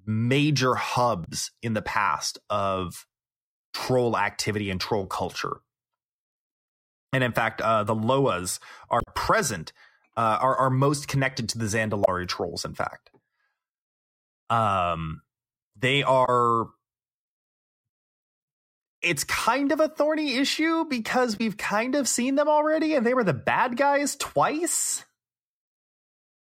major hubs in the past of troll activity and troll culture. And in fact, uh, the Loas are present, uh, are, are most connected to the Zandalari trolls, in fact. Um, they are it's kind of a thorny issue because we've kind of seen them already and they were the bad guys twice.